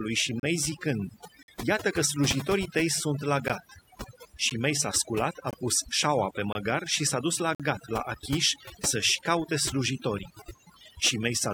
lui Șimei zicând, iată că slujitorii tăi sunt la Gat. Șimei s-a sculat, a pus șaua pe măgar și s-a dus la Gat, la Achiș, să-și caute slujitorii. Șimei s-a